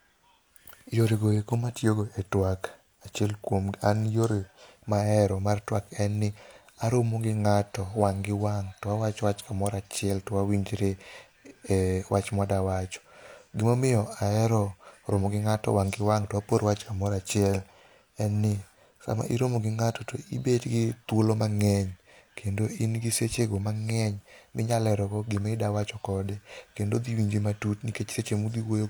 Yore go eko matiyogo e tuak, achiel kuom an yore mahero mar tuak en ni, aromo gi ng'ato wang' gi wang' to wawacho wach kamoro achiel to wawinjre e wach mwadwa wacho. Gimomiyo ahero romo gi ng'ato wang' gi wang' to wapor wach kamoro achiel en ni, sama iromo gi ng'ato to ibet gi thuolo mang'eny kendo in gi seche go mang'eny minyalero go gima idwa wacho kode kendo odhi winji matut nikech seche mudhi wuoyo